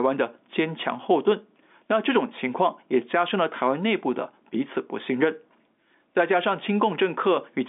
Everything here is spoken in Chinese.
湾的坚强后盾，那这种情况也加深了台湾内部的彼此不信任。再加上亲共政客与